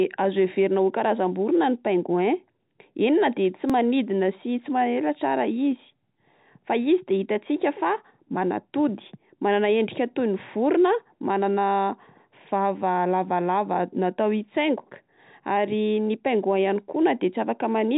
azo heverina ho karazam-borona ny pingouins, eny na de tsy manidina sy tsy manana elatra ara izy. Fa izy de itatsika fa manatody, mananana endrika toy ny vorona, manana vava lavalava natao hitsaingoka, ary ny pingouins ihany koa na de tsy afaka manidina